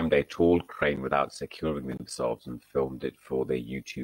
a tall crane without securing themselves and filmed it for their YouTube